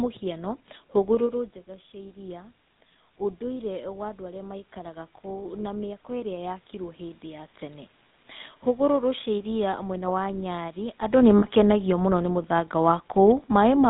mũhiano hũgũrũrũ njega cia riya, ũndũire wa andũ arĩa maikaraga kũu na mĩako ĩrĩa yakirwo hĩndĩ ya tene, hũgũrũrũ ciariya mwena wa nyarĩ andũ nĩ makenagio mũno nĩ mũthanga wa kũu, maĩ